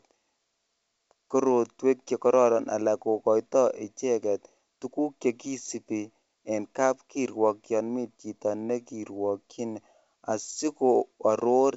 tuguk chekararan